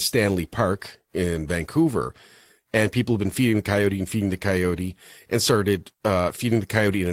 Stanley Park in Vancouver, and people have been feeding the coyote and feeding the coyote and started uh, feeding the coyote in